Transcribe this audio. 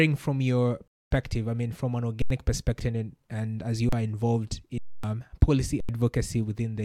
from your perspective, I mean, from an organic perspective, and, and as you are involved in um, policy advocacy within the